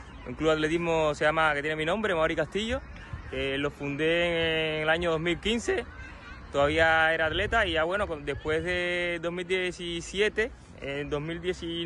club de atletismo se llama, que tiene mi nombre, Mauri Castillo, que lo fundé en el año 2015 todavía era atleta y ya bueno, después de 2017, en 2019